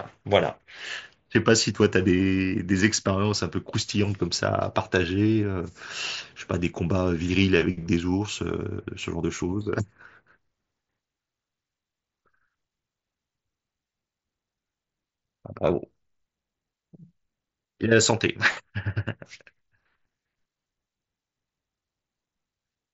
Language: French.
Voilà. Je sais pas si toi, t'as des, des expériences un peu croustillantes comme ça à partager, euh, je sais pas, des combats virils avec des ours, euh, ce genre de choses. Ah bon. Et la santé.